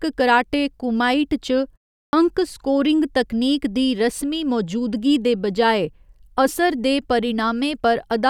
karate कुमाइट च अंक स्कोरिंग तकनीक दी रस्मी मौजूदगी दे बजाए असर दे परिणामें पर